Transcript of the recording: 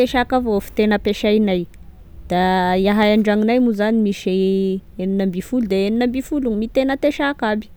atesaka avao fiteny ampesainay, da iahay andragnonay moa zany misy enina ambifolo, de enina ambifolo miteny atesaka aby